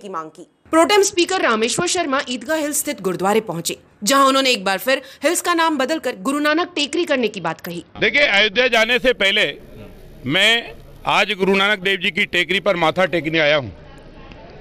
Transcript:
की मांग की protem speaker Rameshwar Sharma Idgah hills स्थित गुरुद्वारे पहुंचे जहां उन्होंने एक बार फिर हिल्स का नाम बदलकर गुरु नानक टेकरी करने की बात कही देखिये अयोध्या जाने से पहले मैं आज गुरु नानक देव जी की टेकरी आरोप माथा टेकने आया हूँ